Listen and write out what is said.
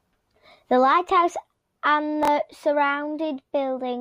The lighthouse and the surrounded buildings